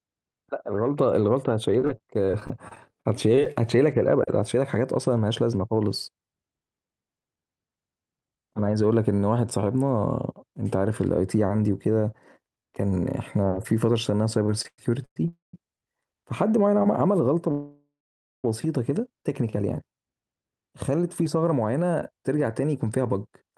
الغلطه الغلطه هتشيلك هتشيل هتشيلك الابد هتشيلك حاجات اصلا ملهاش لازمه خالص انا عايز اقول لك ان واحد صاحبنا انت عارف الاي تي عندي وكده كان احنا في فتره اشتغلناها سايبر سيكيورتي فحد معين عم- عمل غلطة بسيطة كده تكنيكال يعني خلت في ثغرة معينة ترجع تاني يكون فيها بج